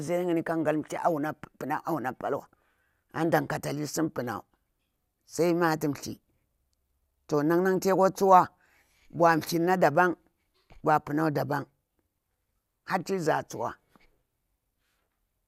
bazari ni ka ngal thli auna pal wa. Panau auna pal wa. ana ɗa katali tsim panaw, sai emati thli. Toh nanan ti yakwa tsuhwa bwa thli na daban bwa panaw ɗaban, harti za tsuhwa.